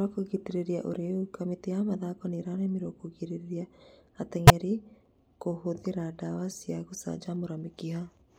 rwa kũgĩrĩria ũrĩu: Kamĩtĩ ya mathako nĩrarimirwo kũgirĩria ateng'eri kũhũthĩra ndawa cia gũcanjamũra mĩkiha